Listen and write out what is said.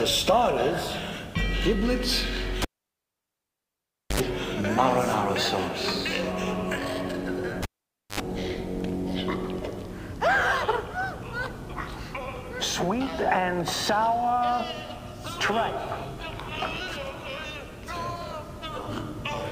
starters, giblets marinara sauce. Sweet and sour tripe.